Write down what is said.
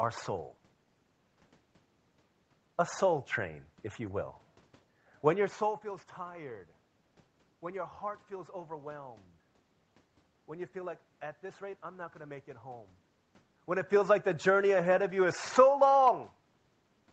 our soul. A soul train, if you will when your soul feels tired, when your heart feels overwhelmed, when you feel like, at this rate, I'm not going to make it home, when it feels like the journey ahead of you is so long